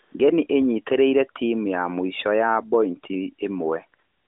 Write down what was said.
Ngeni ĩnyitĩrĩire timu ya mũico ya bointi ĩmwe.